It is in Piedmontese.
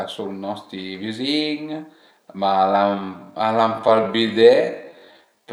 sun nosti vizin, ma al an ba ël bidé,